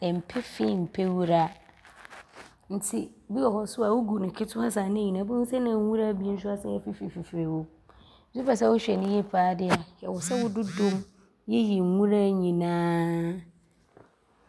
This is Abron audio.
ɔmpɛ fii mpɛ wuraa nti bi wɔ hɔ so a, wogu no nketewaa saa no ɔɔnyini a, wobɛhu sɛ ne nwuraa bi so asane afifiri wom. Wopɛ sɛ wohwɛ no yie pa ara deɛ a, ɔwɔ sɛ wododom yiyi nwuraa nyinaa